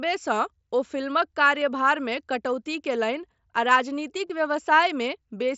सँ ओ फिल्मक कार्यभारमे कटौती कयलनि आ राजनीतिक व्यवसायमे